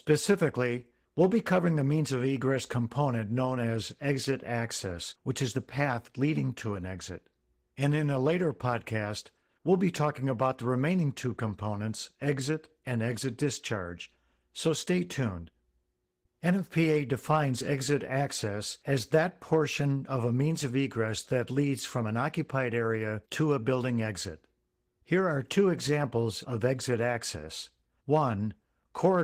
Specifically, we'll be covering the means of egress component known as exit access, which is the path leading to an exit. And in a later podcast, we'll be talking about the remaining two components, exit and exit discharge. So stay tuned. NFPA defines exit access as that portion of a means of egress that leads from an occupied area to a building exit. Here are two examples of exit access. One,